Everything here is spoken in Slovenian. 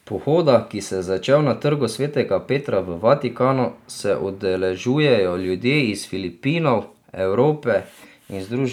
Pohoda, ki se je začel na trgu Svetega Petra v Vatikanu, se udeležujejo ljudje iz Filipinov, Evrope in